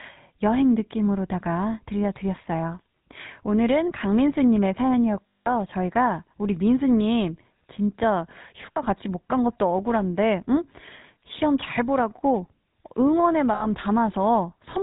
여행 느낌으로다가 들려드렸어요. 오늘은 강민수님의 사연이었고요. 저희가 우리 민수님 진짜 휴가 같이 못 간 것도 억울한데, 응? 시험 잘 보라고 응원의 마음 담아서 선물